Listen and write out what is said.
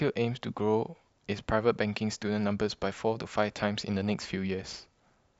aims to grow its private banking student numbers by four to five times in the next few years